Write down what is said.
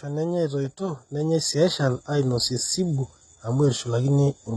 nenyai etoito nenyai sii eshal aainosie sibu aashu eitushulakini